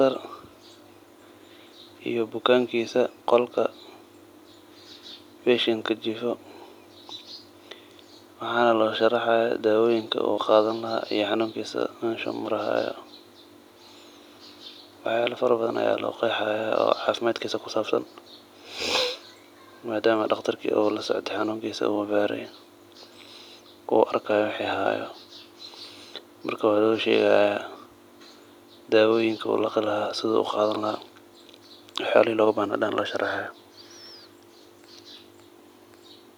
iyo bukankisa oo qolka patient jifa waxana losharaxaya dawoyinka uu qadani laha iyo xanunkisa oo hayo, waxyala fara badan aya loqexi haya oo cafimadkisa kusabsan madama uu daqtarka ulasocde daqtarkisa uu baraye marka waloshegaya dawoyinka uu laqi laha sidu u qadani laha waxayalaha dan loshega.